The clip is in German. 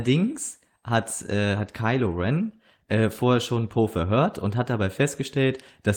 allerdings hat, äh, hat Kylo Ren äh, vorher schon Poe verhört und hat dabei festgestellt, dass